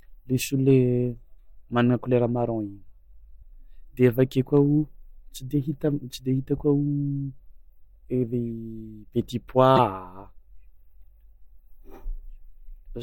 laisoa le managna kolera marron igny de avy ake koa o tsy de hita tsy de hita koa o ery petit pois,